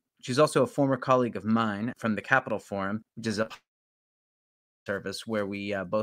She's also a former colleague of mine from the Capitol Forum, which is a service where we uh, both